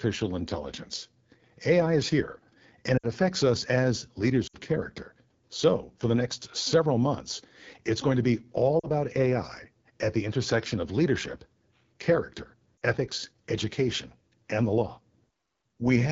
artificial intelligence. AI is here, and affects us as leaders of character. So, for the next several months, it's going to be all about AI at the intersection of leadership, character, ethics, education, and the law. We